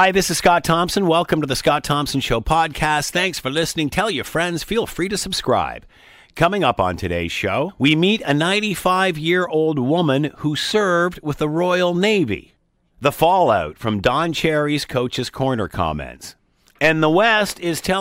Hi, this is Scott Thompson. Welcome to the Scott Thompson Show podcast. Thanks for listening. Tell your friends. Feel free to subscribe. Coming up on today's show, we meet a 95 year old woman who served with the Royal Navy, the fallout from Don Cherry's Coach's Corner comments, and the West is telling